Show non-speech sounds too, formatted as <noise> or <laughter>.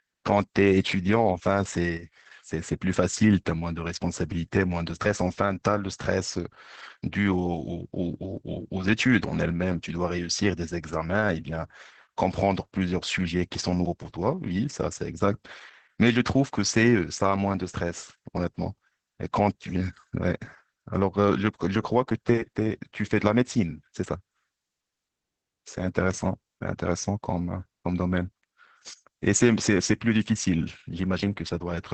quand tu es étudiant, enfin, c'est, c'est, c'est plus facile, tu as moins de responsabilités, moins de stress, enfin, tu as le stress euh, dû aux aux aux au- aux études en elles-mêmes. Tu dois réussir des examens et bien comprendre plusieurs sujets qui sont nouveaux pour toi. Oui, ça, c'est exact. Mais je trouve que c'est euh, ça a moins de stress, honnêtement. Et quand tu... <laughs> Ouais. Alors, euh, je, je crois que t'es, t'es- tu fais de la médecine, c'est ça. C'est intéressant. C'est intéressant comme, euh, comme domaine. Et c'est, c'est, c'est plus difficile. J'imagine que ça doit être